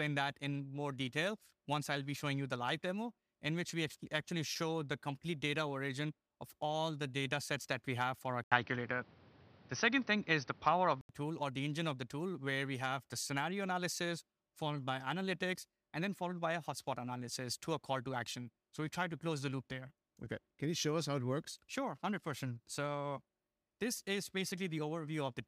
that in more detail once I'll be showing you the live demo in which we actually show the complete data origin of all the data sets that we have for our calculator. The second thing is the power of the tool or the engine of the tool where we have the scenario analysis followed by analytics and then followed by a hotspot analysis to a call to action. So we try to close the loop there. Okay. Can you show us how it works? Sure, 100%. So this is basically the overview of the